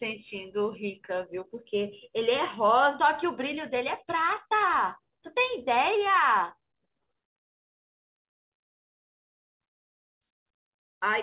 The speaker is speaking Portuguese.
sentindo rica, viu? Porque ele é rosa, só que o brilho dele é prata. Tu tem ideia? Ai,